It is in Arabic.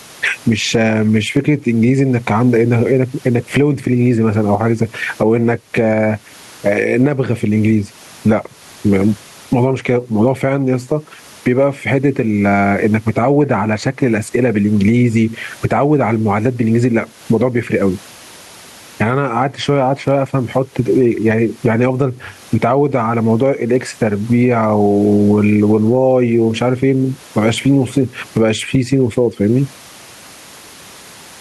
مش آه مش فكره انجليزي انك عندك انك انك, إنك فلوينت في الانجليزي مثلا او حاجه زي او انك آه آه، نابغه في الانجليزي لا م- الموضوع مش كده الموضوع فعلا يا اسطى بيبقى في حته ال- آه، انك متعود على شكل الاسئله بالانجليزي متعود على المعادلات بالانجليزي لا الموضوع بيفرق قوي يعني انا قعدت شويه قعدت شويه افهم حط إيه، يعني يعني افضل متعود على موضوع الاكس تربيع وال- والواي ومش عارف ايه ما بقاش فيه نصين ما بقاش فيه سين وصاد فاهمني